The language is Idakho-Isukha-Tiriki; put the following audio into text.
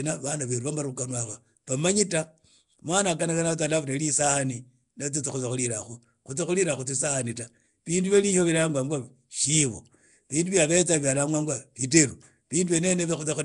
shina ban aba lughano haba bamanyi ta mwnaa akhanakhana tsa labda rhisakhani ni tsio tsia khwalila khu na khwalila khu tisahani ta bindu byari ho bilangangwa shibo. binde bya langangwa lideru. bindu byene ni byo bya